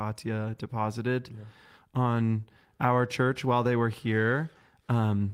Katya deposited yeah. on our church while they were here. Um,